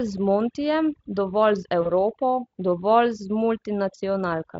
z Montijem, dovolj z Evropo, dovolj z multinacionalkami.